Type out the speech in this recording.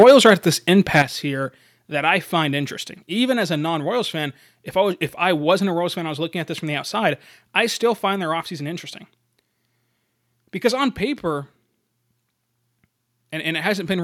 Royals are at this impasse here that I find interesting. Even as a non-Royals fan, if I was, if I wasn't a Royals fan, I was looking at this from the outside, I still find their offseason interesting. Because on paper, and, and it hasn't been